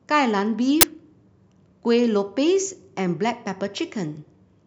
Kai Lan Beef Kuih Lopes and Black Pepper Chicken